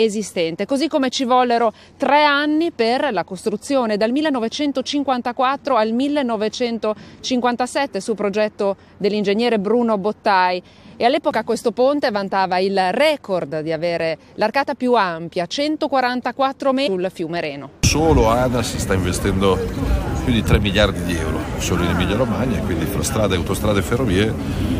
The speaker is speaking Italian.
esistente, così come ci vollero tre anni per la costruzione dal 1954 al 1957 su progetto dell'ingegnere Bruno Bottai e all'epoca questo ponte vantava il record di avere l'arcata più ampia, 144 metri sul fiume Reno. Solo ANA si sta investendo più di 3 miliardi di euro solo in Emilia Romagna, quindi fra strade, autostrade e ferrovie,